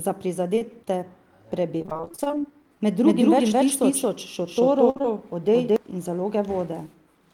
za prizadete prebivalcev, med drugim več tisoč šotorov, odej in zaloge vode.